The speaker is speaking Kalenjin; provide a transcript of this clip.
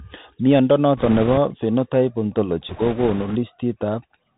Mnyondo noton nebo Phenotype Ontology kogonu listiit ab